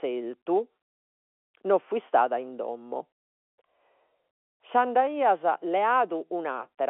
zertu no fio istada in domo. Si nd'aias leadu una attera,